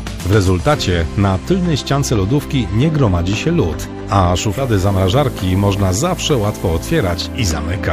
W rezultacie na tylnej ściance lodówki nie gromadzi się lód, a szuflady zamrażarki można zawsze łatwo otwierać i zamykać.